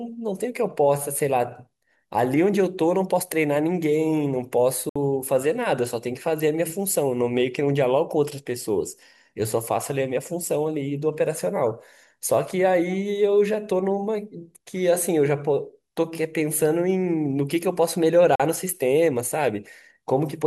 não tem o que eu possa, sei lá, ali onde eu tô, eu não posso treinar ninguém, não posso fazer nada, eu só tenho que fazer a minha função, eu não meio que não dialogo com outras pessoas. Eu só faço ali a minha função ali do operacional. Só que aí eu já tô numa que assim, eu já po- tô que- pensando em no que que eu posso melhorar no sistema, sabe? Como que